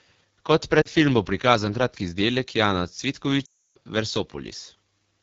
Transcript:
Kot predfilm bo prikazan kratki izdelek Jana Cvitkoviča Versopolis.